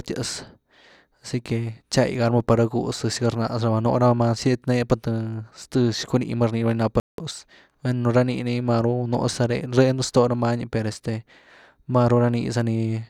fuertias, así que tcháy gá rama par gú’z, zëzy gá rnáz rama, nú ra má zyet né pa ramá th- zthë xcwný má ní ná par gú’z, bueno rá ni nii máru nú za ré, re nú’ stoh ra many per este maru ranii za ni